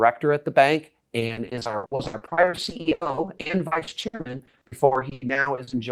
director at the bank and is our was our prior CEO and vice chairman before he now is